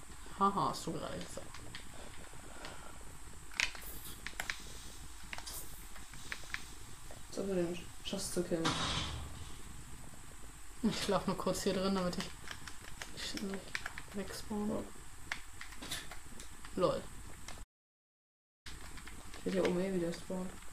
Haha, hast du gerade gesagt. Versuche den Schuss zu killen. Ich laufe nur kurz hier drin, damit ich, ich nicht wegspawne. Oh. Lol. Ich werde hier oben eh wieder spawnen.